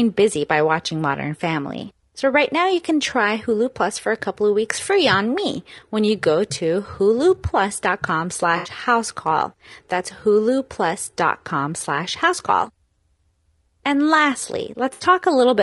busy by watching Modern Family. So right now you can try Hulu Plus for a couple of weeks free on me when you go to huluplus.com slash housecall. That's huluplus.com slash housecall. And lastly, let's talk a little bit